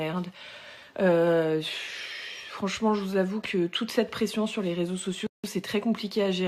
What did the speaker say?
merde. Euh, franchement, je vous avoue que toute cette pression sur les réseaux sociaux, c'est très compliqué à